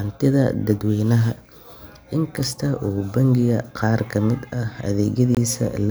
hantida dadweynaha. Inkasta oo bangiga qaar ka mid ah adeegyadiisii